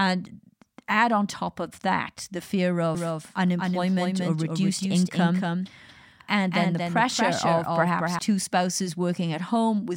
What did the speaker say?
And add on top of that the fear of unemployment or reduced income, and then the pressure of perhaps two spouses working at home with